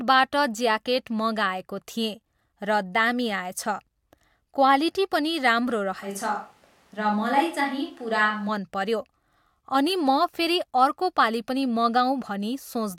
Jacket मँगाएको थिएँ र दामी आएछ। क्वालिटी पनि राम्रो रहेछ र मलाई चाहिँ पुरा मन पऱ्यो। अनि म फेरि अर्को पालि पनि मगाऊँ भनी